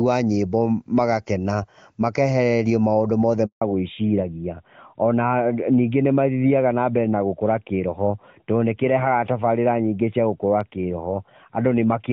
nyĩmbo magakena, makehererio maũndũ mothe gwĩciragia, o na ningĩ nĩ mathiaga na mbere na gũkũra kĩroho, tondũ nĩkĩrehaga tabarĩra nyingĩ cia gũkũra kĩroho, andũ nĩ